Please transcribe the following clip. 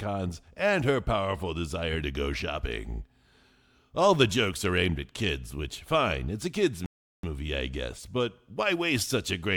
icons and her powerful desire to go shopping. All the jokes are aimed at kids, which, fine, it's a kids' movie, I guess, but why waste such a great